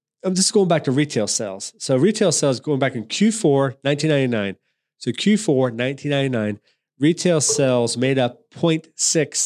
I'm just going back to retail sales. So retail sales going back in Q4 1999. So Q4 1999, retail sales made up 0.6